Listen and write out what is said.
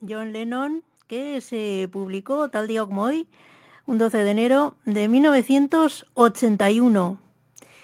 John Lennon, que se publicó tal día como hoy, un 12 de enero de 1981.